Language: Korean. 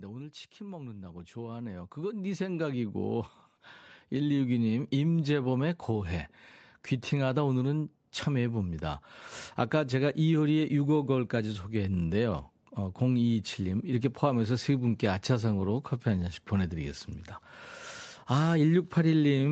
오늘 치킨 먹는다고 좋아하네요. 그건 네 생각이고. 1 6 2님 임재범의 고해. 귀팅하다 오늘은 참여해봅니다. 아까 제가 이효리의 6억걸까지 소개했는데요. 어, 0227님, 이렇게 포함해서 세 분께 아차상으로 커피 한 잔씩 보내드리겠습니다. 아, 1681님,